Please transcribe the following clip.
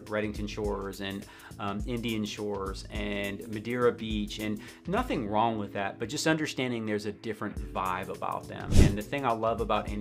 Redington Shores and um, Indian Shores and Madeira Beach. And nothing wrong with that, but just understanding there's a different vibe about them. And the thing I love about